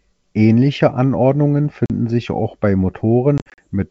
Ähnliche Anordnungen finden sich auch bei Motoren mit